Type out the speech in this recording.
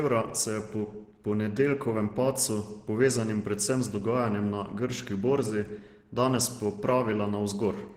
evra se je po ponedeljkovem padcu, povezanim predvsem z dogajanjem na grški borzi, danes popravila navzgor.